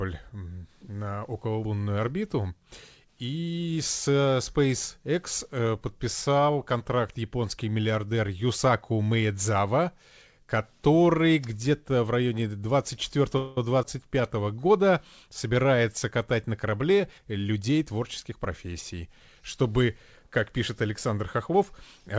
на окололунную орбиту. И с э, SpaceX э, подписал контракт японский миллиардер Юсаку Мэйдзава, который где-то в районе 24-25 года собирается катать на корабле людей творческих профессий, чтобы как пишет Александр Хохлов,